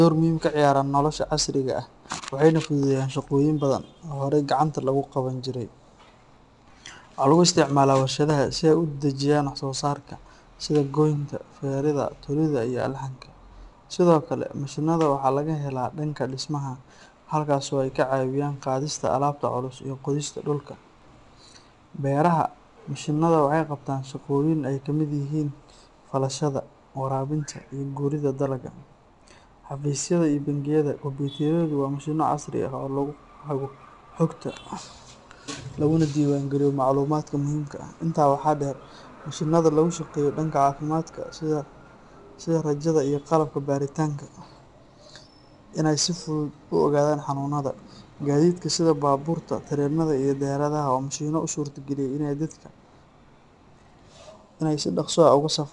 door muhiim ah ka ciyaaraan nolosha casriga ah, waxayna fududeeyaan shaqooyin badan oo horay gacanta lagu qaban jiray. Waxaa lagu isticmaalaa warshadaha si ay u dedejiyaan wax-soo-saarka, sida goynta, feeridda, tolidda, iyo alxanka. Sidoo kale, mashiinnada waxaa laga helaa dhanka dhismaha, halkaas oo ay ka caawiyaan qaadista alaabta culus iyo qodista dhulka. Beeraha, mashiinnadu waxay qabtaan shaqooyin ay ka mid yihiin falashada, waraabinta, iyo guridda dalagga. Xafiisyada iyo bangiyada, kombuyuutarradu waa mashiinno casri ah oo lagu hago xogta, laguna diiwaan geliyo macluumaadka muhiimka ah. Intaa waxaa dheer, mashiinnada lagu shaqeeyo dhanka caafimaadka sida raajada iyo qalabka baaritaanka gudaha jidhka waxay u suurtageliyeen dhakhaatiirta inay si fudud u ogaadaan xanuunada. Gaadiidka sida baabuurta, tareenada, iyo diyaaradaha waa mashiinno u suurta galiyay in dadku ay si dhakhso ah ugu